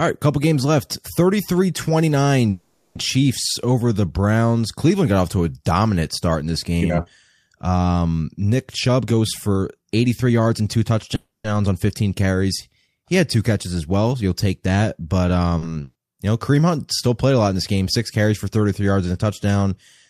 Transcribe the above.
All right, couple games left. 33-29 Chiefs over the Browns. Cleveland got off to a dominant start in this game. Yeah. Um, Nick Chubb goes for 83 yards and two touchdowns on 15 carries. He had two catches as well. So you'll take that, but um, you know, Kareem Hunt still played a lot in this game. 6 carries for 33 yards and a touchdown,